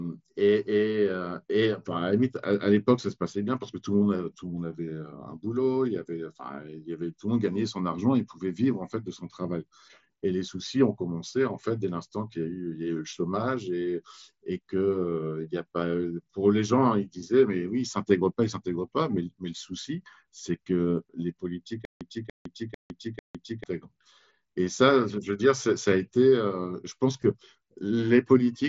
et, et, euh, et, enfin, à la limite, à, à l'époque, ça se passait bien parce que tout le monde, euh, tout le monde avait euh, un boulot, il y avait, enfin, il y avait, tout le monde gagnait son argent, il pouvait vivre en fait de son travail. Et les soucis ont commencé en fait dès l'instant qu'il y a eu, il y a eu le chômage et, et que euh, il y a pas, pour les gens, hein, ils disaient, mais oui, ils s'intègrent pas, ils s'intègrent pas, mais, mais le souci, c'est que les politiques s'intègrent. Et ça, je veux dire, ça, ça a été, euh, je pense que les politiques